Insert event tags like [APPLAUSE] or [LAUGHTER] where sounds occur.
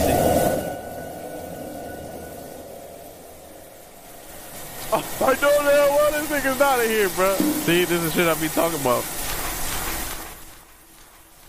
dussy. [LAUGHS] I don't know why this nigga's out of here, bro. See, this is shit I be talking about.